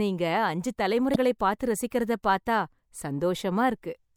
நீங்க அஞ்சு தலைமுறைகளை பார்த்து ரசிக்கறதைப் பார்த்தா, சந்தோஷமா இருக்கு.